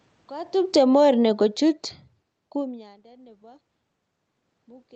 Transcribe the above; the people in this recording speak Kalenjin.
koatubte morne kochut kumyande ne bo mukebw